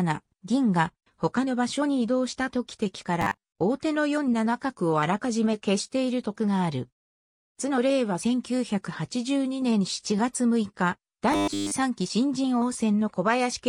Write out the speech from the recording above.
銀が他の場所に移動した時敵から大手の47角をあらかじめ消している得がある。つの例は1982年7月6日、第13期新人王戦の小林